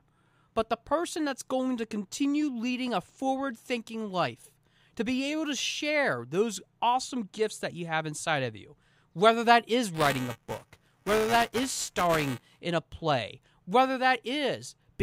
but the person that's going to continue leading a forward thinking life, to be able to share those awesome gifts that you have inside of you. Whether that is writing a book, whether that is starring in a play, whether that is